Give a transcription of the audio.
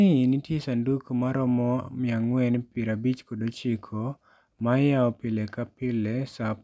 nitie sanduk maromo 459, ma iyawo pile ka pile sa